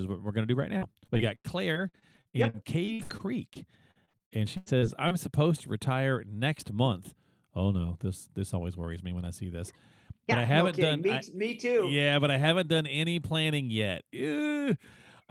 is what we're going to do right now. We got Claire in yep. Cave Creek, and she says, "I'm supposed to retire next month." Oh no, this this always worries me when I see this. Yeah, but I haven't no done. Me, I, me, too. Yeah, but I haven't done any planning yet. Ew.